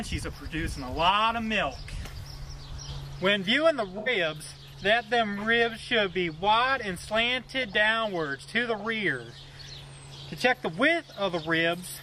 she's producing a lot of milk. When viewing the ribs, that them ribs should be wide and slanted downwards to the rear. To check the width of the ribs,